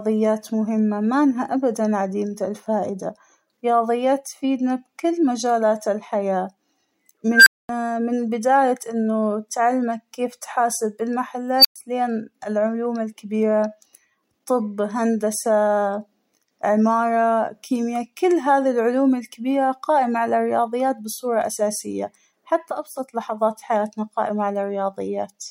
الرياضيات مهمة مانها أبداً عديمة الفائدة ، الرياضيات تفيدنا بكل مجالات الحياة ، من بداية ااا- إنه تعلمك كيف تحاسب بالمحلات لين العلوم الكبيرة طب هندسة عمارة كميا ، كل هذى العلوم الكبيرة قائمة على الرياضيات بصورة أساسية ، حتى أبسط لحظات حياتنا قائمة على الرياضيات.